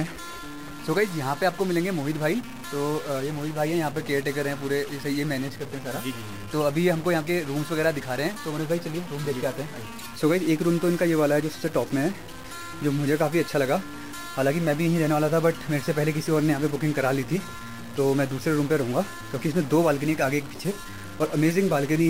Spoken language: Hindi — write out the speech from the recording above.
सो गाइज यहाँ पे आपको मिलेंगे मोहित भाई तो ये मोहित भाई हैं यहाँ पे केयर टेकर हैं पूरे इसे ये मैनेज करते हैं सारा जी जी जी तो अभी हमको यहाँ के रूम्स वगैरह दिखा रहे हैं तो मनोज भाई चलिए रूम देख के आते हैं सो गाइज एक रूम तो इनका ये वाला है जो सबसे टॉप में है जो मुझे काफ़ी अच्छा लगा हालांकि मैं भी यहीं रहने वाला था बट मेरे से पहले किसी और ने यहाँ पे बुकिंग करा ली थी तो मैं दूसरे रूम पे रहूँगा क्योंकि इसमें दो बालकनी है आगे एक पीछे और अमेजिंग बालकनी